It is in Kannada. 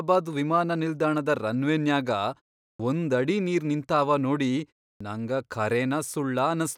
ವಿಮಾನ ನಿಲ್ದಾಣದ ರನ್ವೇನ್ಯಾಗ ಒಂದ್ ಅಡಿ ನೀರ್ ನಿಂತಾವ ನೋಡಿ ನಂಗ ಖರೇನ ಸುಳ್ಳ ಅನಸ್ತು.